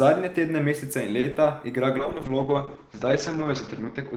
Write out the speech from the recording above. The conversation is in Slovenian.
Zadnje tedne, mesece in leta igra glavno vlogo, zdaj sem mu jo za trenutek